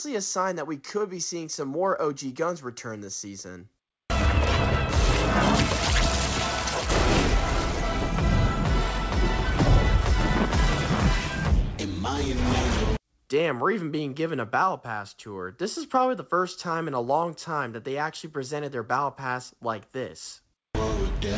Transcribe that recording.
a sign that we could be seeing some more OG guns return this season. Damn, we're even being given a Battle Pass tour. This is probably the first time in a long time that they actually presented their Battle Pass like this. Oh,